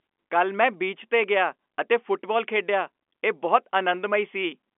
ਕੱਲ੍ਹ ਮੈਂ ਬੀਚ 'ਤੇ ਗਿਆ ਅਤੇ ਫੁੱਟਬਾਲ ਖੇਡਿਆ ਇਹ ਬਹੁਤ ਅਨੰਦਮਈ ਸੀ